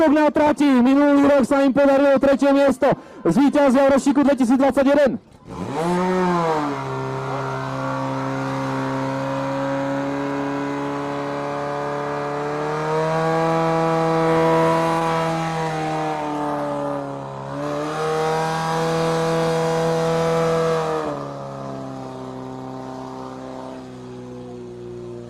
na trati, minulý rok sa im podarilo tretie miesto, zvíťazia v ročníku 2021.